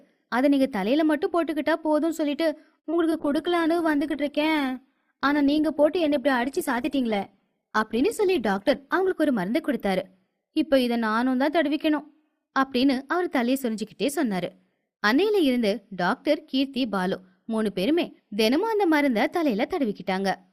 அதை நீங்கள் தலையில் மட்டும் போட்டுக்கிட்டா போதும்னு சொல்லிட்டு உங்களுக்கு கொடுக்கலான்னு வந்துக்கிட்டு இருக்கேன் ஆனால் நீங்கள் போட்டு என்னை இப்படி அடித்து சாத்திட்டீங்களே அப்படின்னு சொல்லி டாக்டர் அவங்களுக்கு ஒரு மருந்து கொடுத்தாரு இப்போ இதை நானும் தான் தடுவிக்கணும் அப்படின்னு அவர் தலையை சொரிஞ்சுக்கிட்டே சொன்னார் அன்னையில இருந்து டாக்டர் கீர்த்தி பாலு மூணு பேருமே தினமும் அந்த மருந்த தலையில தடவிக்கிட்டாங்க